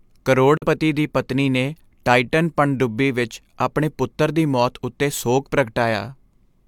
ਕਰੋੜਪਤੀ ਦੀ ਪਤਨੀ ਨੇ ਟਾਈਟਨ ਪਣਡੁੱਬੀ ਵਿੱਚ ਆਪਣੇ ਪੁੱਤਰ ਦੀ ਮੌਤ ਉੱਤੇ ਸੋਗ ਪ੍ਰਗਟਾਇਆ।